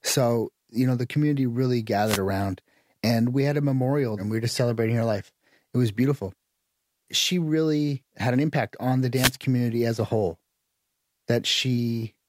So, you know, the community really gathered around and we had a memorial and we were just celebrating her life. It was beautiful. She really had an impact on the dance community as a whole that she